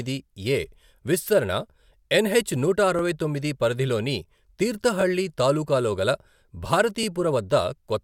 ఎ విస్తరణ ఎన్హెచ్ నూట అరవై తొమ్మిది పరిధిలోని తీర్థహళ్లి తాలూకాలోగల భారతీపుర వద్ద కొత్త